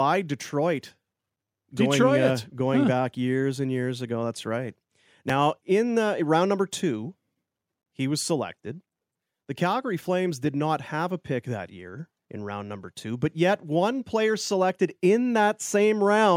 by Detroit going, Detroit. Uh, going huh. back years and years ago. That's right. Now, in round number two, he was selected. The Calgary Flames did not have a pick that year in round number two, but yet one player selected in that same round